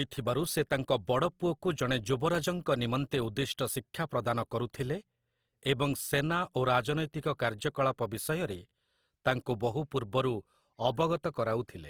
ହୋଇଥିବାରୁ ସେ ତାଙ୍କ ବଡ଼ ପୁଅକୁ ଜଣେ ଯୁବରାଜଙ୍କ ନିମନ୍ତେ ଉଦ୍ଦିଷ୍ଟ ଶିକ୍ଷା ପ୍ରଦାନ କରୁଥିଲେ ଏବଂ ସେନା ଓ ରାଜନୈତିକ କାର୍ଯ୍ୟକଳାପ ବିଷୟରେ ତାଙ୍କୁ ବହୁ ପୂର୍ବରୁ ଅବଗତ କରାଉଥିଲେ ।